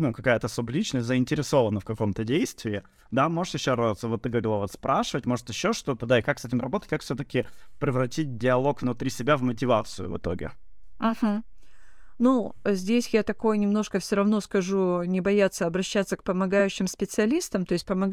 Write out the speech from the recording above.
ну, какая-то субличность заинтересована в каком-то действии, да, может еще раз, вот ты говорила, вот спрашивать, может еще что-то, да, и как с этим работать, как все-таки превратить диалог внутри себя в мотивацию в итоге. Uh-huh. Ну, здесь я такое немножко все равно скажу, не бояться обращаться к помогающим специалистам. То есть